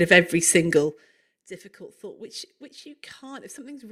of every single difficult thought, which which you can't. If something's